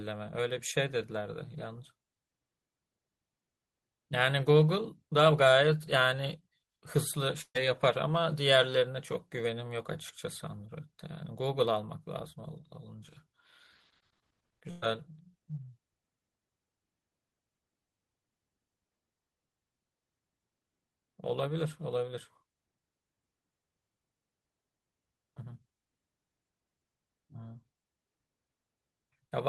Öyle bir şey dediler de Yanlış. Yani Google da gayet yani hızlı şey yapar ama diğerlerine çok güvenim yok açıkçası Android'de. Yani Google almak lazım al- alınca. Güzel. Olabilir, olabilir. Hı hı. Hı. Ya